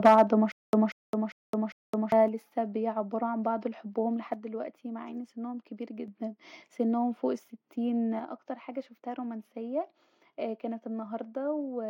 بعض ما لسا بيعبوا لبعض علي حبهم لحد دلوقتي مع أن سنهم كبير جدا سنهم فوق الستين اكتر حاجه شوفتها رومانسيه اا كانت انهارده وهو